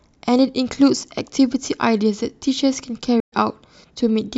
and IT includes activity ideas that teachers can carry out to meet